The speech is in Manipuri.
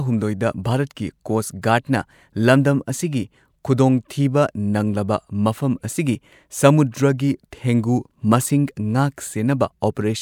ꯇꯔꯥꯍꯨꯝꯗꯣꯏꯗ ꯚꯥꯔꯠꯀꯤ ꯀꯣꯁꯠ ꯒꯥꯔꯗꯅ ꯂꯝꯗꯝ ꯑꯁꯤꯒꯤ ꯈꯨꯗꯣꯡꯊꯤꯕ ꯅꯪꯂꯕ ꯃꯐꯝ ꯑꯁꯤꯒꯤ ꯁꯃꯨꯗ꯭ꯔꯒꯤ ꯊꯦꯡꯒꯨ ꯃꯁꯤꯡ ꯉꯥꯛ ꯁꯦꯟꯅꯕ ꯑꯣꯄꯔꯦꯁꯟ